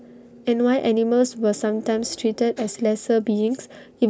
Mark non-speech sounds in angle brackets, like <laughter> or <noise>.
and why animals were sometimes treated <noise> as lesser beings